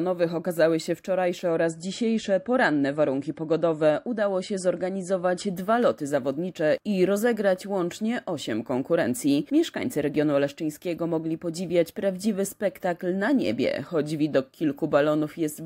balonowych okazały się wczorajsze oraz dzisiejsze poranne warunki pogodowe. Udało się zorganizować dwa loty zawodnicze i rozegrać łącznie osiem konkurencji. Mieszkańcy regionu Leszczyńskiego mogli podziwiać prawdziwy spektakl na niebie. Choć widok kilku balonów jest w